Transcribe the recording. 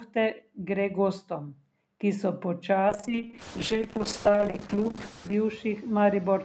nohte gre gostom, ki so počasi že postali klub bivših Mariborčanov.